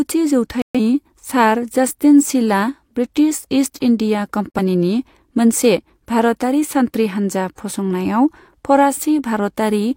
जौथायनि सार जास्टिन शीलआ ब्रिटिस ईस्ट इन्डिया कम्पानीनि मोनसे भारतारि सान्थ्रि हान्जा फसंनायाव फराचि भारतारि